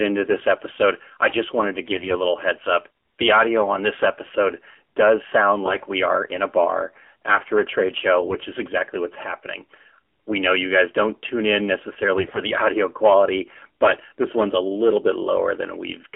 into this episode, I just wanted to give you a little heads up. The audio on this episode does sound like we are in a bar after a trade show, which is exactly what's happening we know you guys don't tune in necessarily for the audio quality, but this one's a little bit lower than we've